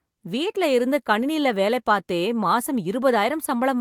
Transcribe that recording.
வீட்ல இருந்து கணினில வேலை பாத்தே மாசம் இருபதாயிரம் சம்பளம்